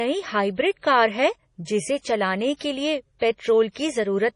नई hybrid car है जिसे चलाने के लिए पेट्रोल की जरूरत